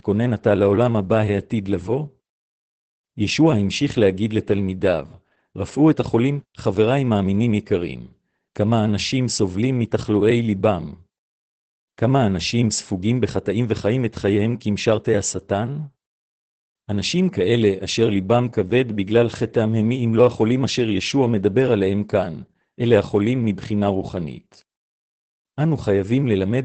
להתכונן עתה לעולם הבא העתיד לבוא? ישוע המשיך להגיד לתלמידיו, רפאו את החולים, חבריי מאמינים יקרים. כמה אנשים סובלים מתחלואי ליבם. כמה אנשים ספוגים בחטאים וחיים את חייהם כמשרתי השטן? אנשים כאלה אשר ליבם כבד בגלל חטאם הם מי אם לא החולים אשר ישוע מדבר עליהם כאן, אלה החולים מבחינה רוחנית. אנו חייבים ללמד